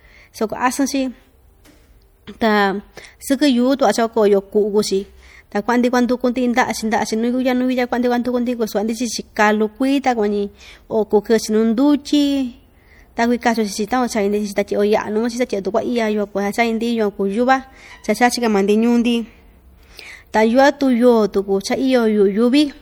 soko asɨɨn‑chi ta sɨkɨ yuu tuꞌva‑chi van koo yoꞌo kuꞌu kuu‑chi ta kuaꞌa‑ndi kuaduku‑ndi ndaꞌa‑chi ndaꞌa‑chi nuu yutya nuu yutya kuaꞌa‑ndi kuanduku‑ndi kuu suaꞌa‑ndi chii‑chi kalu kui takuan‑ñi oo kuu kɨꞌɨ‑chi nuu ndutyi ta kuvi kachun chii‑chi takuan chei‑ndi chii‑chi ta tyiꞌyo yaꞌa nuu‑chi ta tyiꞌyo tukuaa iya yukuan kuu cha chai‑ndi yukuan kuu yuva cha chachi kaa maa‑ndi ñuu‑ndi ta yuva tuyoo tuku cha iyo yuꞌu yuvi